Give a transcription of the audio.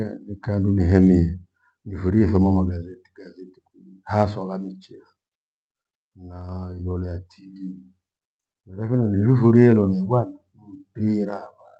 nikehadu nihemie, nifurie ithoma magatheti- gatheti kuli, hathwa gha michezo na ilolea timu. Irokena nalirufurie loni kwane, mpira havae